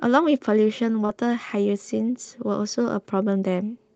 along with pollution water hyacinths were also a problem then